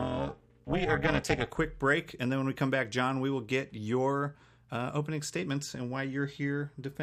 we are going to take a quick break. And then when we come back, John, we will get your uh, opening statements and why you're here defending